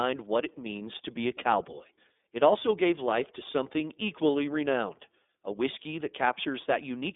what it means to be a cowboy. It also gave life to something equally renowned a whiskey that captures that unique